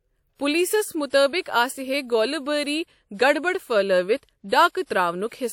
پُلیٖسس مُطٲبِق آسِہے گوٗلہٕ بٲری گڈبڈ پھہلٲوِتھ ڈاكہٕ تراونُك